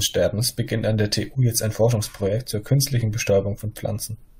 beginnt an der TU jetzt ein Forschungsprojekt zur künstlichen Bestäubung von Pflanzen.